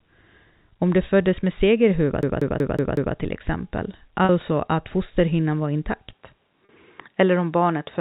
Om det föddes med segerhuva till exempel, alltså att fosterhinnan var intakt. Eller om barnet föddes med tänder